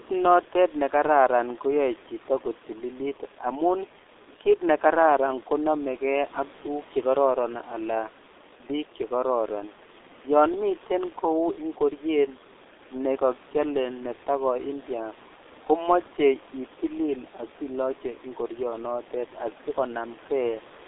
noton ne kararan koyoe chito ko tililit amun kiit nekararan ko nomekee ak tukuk chekororon alaan biik chekororon, yoon miten kouu ing'oriet nekokiole netakompya komoche itilil asiloche ing'orionotet asikonamng'e